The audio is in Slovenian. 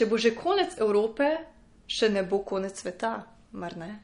Če bo že konec Evrope, še ne bo konec sveta, mar ne?